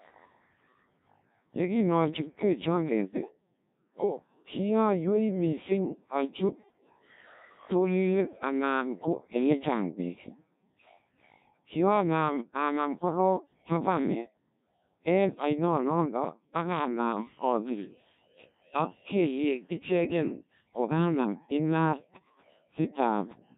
Yekinachut bechondet ko kianywei mising achut tolinget anan ko olechang beek. Kianam anaam korok tapan eng oinonodok ak anam apir ak keliek icheken kokanam inatitab